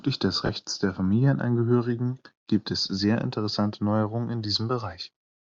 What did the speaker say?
des Rechts der Familienangehörigen gibt es sehr interessante Neuerungen in diesem Bereich.